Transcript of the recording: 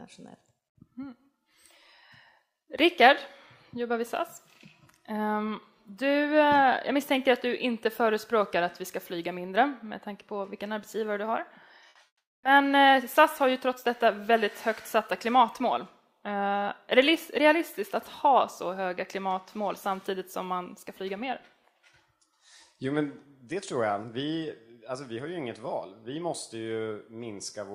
internationellt. Mm. Rickard jobbar vid SAS. Um, du, eh, jag misstänker att du inte förespråkar att vi ska flyga mindre med tanke på vilken arbetsgivare du har. men eh, SAS har ju trots detta väldigt högt satta klimatmål. Är det realistiskt att ha så höga klimatmål samtidigt som man ska flyga mer? Jo, men det tror jag. Vi, alltså, vi har ju inget val. Vi måste ju minska